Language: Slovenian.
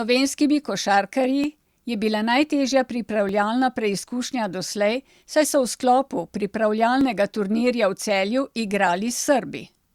slovenskimi košarkarji je bila najtežja pripravljalna preizkušnja doslej, saj so v sklopu pripravljalnega turnirja v Celju, igrali s Srbi.